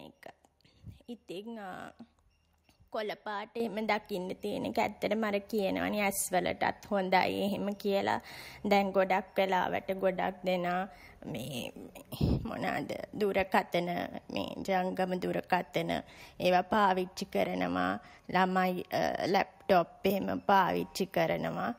එක. ඉතින් කොළ පාට එහෙම දකින්න තියෙන එක ඇත්තටම අර කියනවා නේ ඇස වලටත් හොඳයි එහෙම කියලා. දැන් ගොඩක් වෙලාවට ගොඩක් දෙනා දුරකථන ජංගම දුරකථන ඒවා පාවිච්චි කරනවා. ළමයි ලැප්ටොප් එහෙම පාවිච්චි කරනවා.